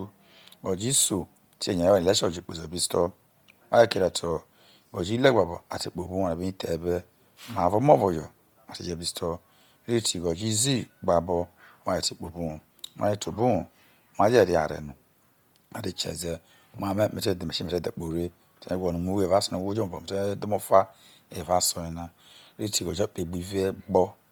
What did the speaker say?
Igho̱jo̱ iso, me̱te̱ nyai woaeno obo̱ lecture zio̱ obo̱ isto̱ maje keria te igho̱jo̱ ihre̱ gbabo̱, ma te kpobo̱ uwou nya the e̱be̱ me̱ avo̱ o̱mo̱ o̱vo̱ jo̱ mate jo̱ obo̱ isto̱ oke je te igho̱jo̱ izii gbabo̱ ma reti kpobo̱ uwa, ma je te obo̱ uwou ma je̱ re̱ are no mare kie̱ze̱ me̱ omame̱ me̱ re̱ dhe machine kpobo ore eiiao aso yene ugho gve rre ome̱ obo̱ho̱ me̱ re̱ dhe̱ opa evao aso yena rite igho̱jo̱ ikpegbive̱ gbo̱